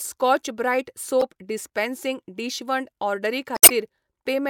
scotch Brite soap dispensing dishwand ऑर्डरी खातीर payment